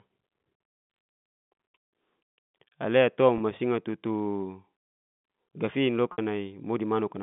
ale to mu masingat tutuu. Gafin loka nai modi manuk